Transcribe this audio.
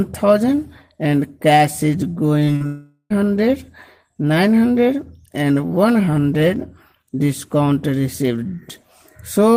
1000 and cash is going 900 900 and 100 discount received so